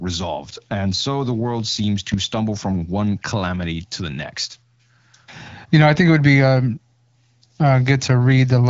resolved, and so the world seems to stumble from one calamity to the next. You know, I think it would be um, uh, good to read the